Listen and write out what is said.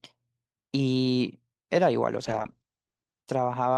y era igual, o sea, trabajaba